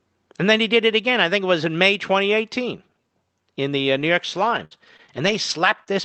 And then he did it again, I think it was in May 2018 in the uh, New York Slimes. And they slapped this